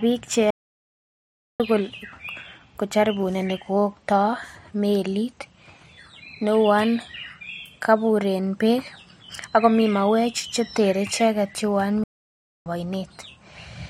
biik cheyoe tukul kojoribuneni kowoktoo melit neuon kobur en beek akomii mauek chetere icheket cheuon oinet